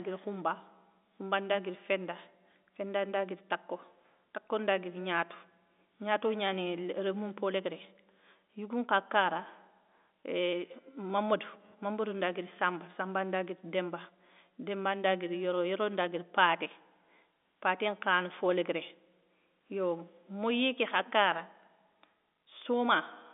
guiri khoumba, khoumba. da guiri feinda feinda nda guiri tacko, tacko nda guiri gnatou, gnatou gnani rémou mpo léguéré. Yougou nkha kara euuuhh mamadou, mamadou nda guiri samba, samba nda guiri demba. demba nda guiri yoro, yoro nda guiri paté, paté nkhayani fo léguéré. Yo moyiyé ké kha kara, soma